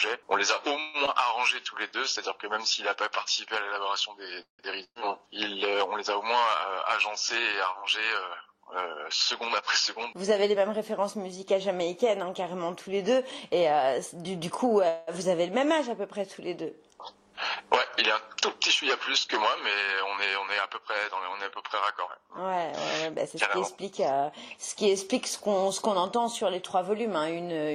on les a au moins arrangés tous les deux, c'est-à-dire que même s'il n'a pas participé à l'élaboration des, des rythmes, il, euh, on les a au moins euh, agencés et arrangés. Euh, euh, seconde après seconde. Vous avez les mêmes références musicales jamaïcaines, hein, carrément tous les deux, et du, du, coup, vous avez le même âge à peu près tous les deux. Ouais, il est un tout petit chouïa plus que moi, mais on est on est à peu près on est à peu près raccord. Ouais, ouais, ouais. Bah, c'est ce qui explique euh, ce qui explique ce qu'on ce qu'on entend sur les trois volumes, hein. une, une